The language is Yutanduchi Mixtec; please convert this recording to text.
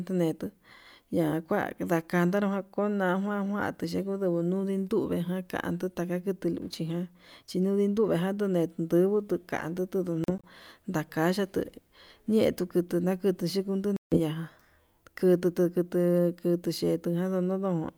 nanjunetu ña'a kuan ndakandaru ndanjuan kuea xhidikulu nuninduvejan kan ndutaka kuki luchijan, chinin nduveján nunentuvu tukanduu nunu nu'u dakayatu ñetunu ndakutu yikun ndudeya kuduu tuku kutuyejan ndodo ndon